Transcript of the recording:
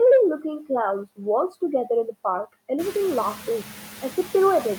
silly looking clowns waltzed together in the park eliciting laughter as they pirouetted.